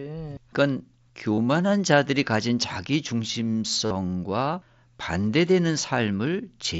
그러니까 교만한 자들이 가진 자기 중심성과 반대되는 삶을